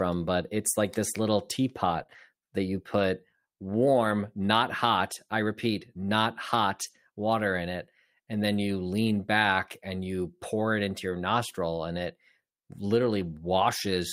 from, but it's like this little teapot that you put warm, not hot, I repeat, not hot water in it. And then you lean back and you pour it into your nostril, and it literally washes